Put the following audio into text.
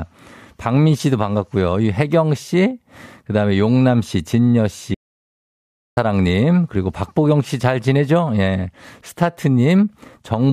박민 씨도 반갑고요. 이 혜경 씨, 그다음에 용남 씨, 진여 씨, 겨울사랑님, 그리고 박보경 씨 잘 지내죠? 예. 스타트님, 정보혜